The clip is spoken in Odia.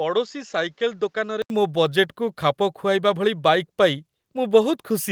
ପଡ଼ୋଶୀ ସାଇକେଲ୍ ଦୋକାନରେ ମୋ ବଜେଟ୍‌କୁ ଖାପ ଖୁଆଇବା ଭଳି ବାଇକ୍ ପାଇ ମୁଁ ବହୁତ ଖୁସି